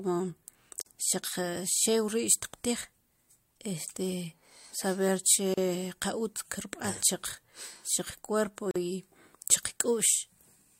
kumo xaq xew ri xtiqtij este saber che qa utz kb'an chiq chiq cuerpo i chiq k'u'x